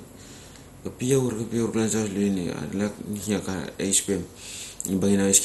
ki piaur klan sava selefini. Laki da heispem, ibanginamuk hesik